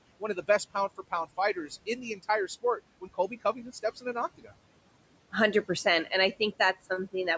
one of the best pound for pound fighters in the entire sport when Colby Covington steps in an octagon. 100% and i think that's something that